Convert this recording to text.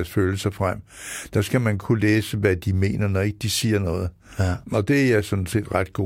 deres følelser frem, der skal man kunne læse, hvad de mener, når ikke de siger noget. Ja. Og det er jeg sådan set ret god